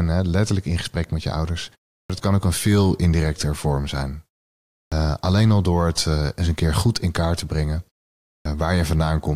hè, letterlijk in gesprek met je ouders, maar dat kan ook een veel indirecter vorm zijn. Eh, alleen al door het eh, eens een keer goed in kaart te brengen waar je vandaan